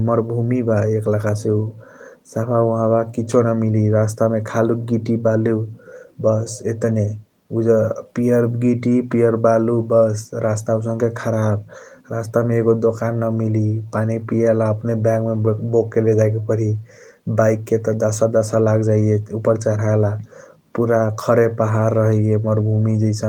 मर भूमि ब एकलख से उ साफ उहब किसीओ न मिली रास्ता मे किसियों न मिली । खाली गीति बालू बस यतने पियर गीति पियर बालू बस रास्ता आउसनके खरब रसता मे आउटों दोकन न मिली पानी पिया ला । अपने बाग मे बोक के लेजाके परी बाइक के त दासा दासा लग जाइया उप्पार चरहेला पूरा खरे पहाड़ रहैया मर भूमि जैसन